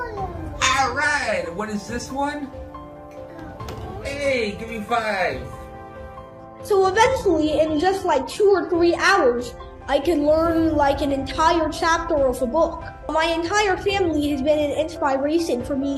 All right. What is this one? Hey, give me five. So eventually, in just like two or three hours, I can learn like an entire chapter of a book. My entire family has been an inspiration for me